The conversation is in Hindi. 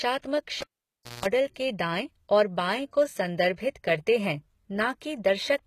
दिशात्मक मॉडल के दाएँ और बाएँ को संदर्भित करते हैं, ना कि दर्शक